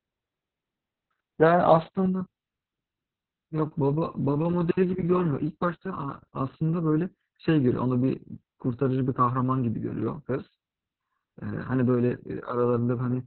Yani aslında yok baba baba modeli gibi görmüyor. İlk başta a- aslında böyle şey görüyor. Onu bir kurtarıcı bir kahraman gibi görüyor kız. Ee, hani böyle e, aralarında hani